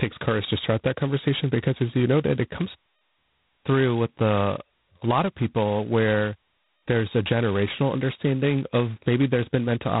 takes courage to start that conversation because, as you noted, it comes through with the a lot of people where there's a generational understanding of maybe there's been mental